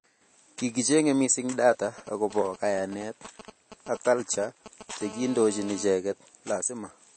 Kikicheng'e missing data akobo kayanet ak culture che kondochin icheket lazima